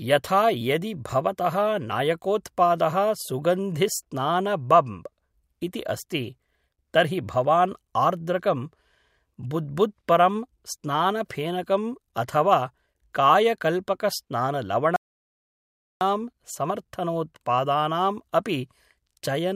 यथा यदि भवतः नायकोत्पादः सुगन्धिस्नानबम्ब् इति अस्ति, तर्हि भवान् आर्द्रकं बुद्बुद्परं स्नानऴेनकम् अथ वा कायकल्पकस्नानलवणम् समर्थनोत्पादानाम् अपि चयनं